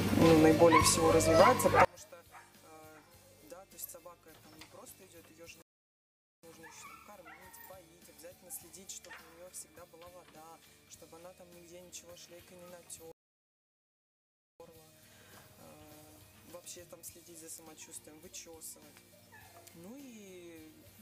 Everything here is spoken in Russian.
ну, наиболее всего развивается, потому что э, да, то есть собака там не просто идет, ее же нужно еще там, кормить, поить, обязательно следить, чтобы у нее всегда была вода, чтобы она там нигде ничего шлейкой не натерла, э, вообще там следить за самочувствием, вычесывать. Ну и, конечно,